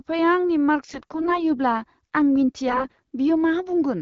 आफाया आंनि मार्कशीटखौ नायोब्ला, आं मिन्थिया बियो मा बुंगोन।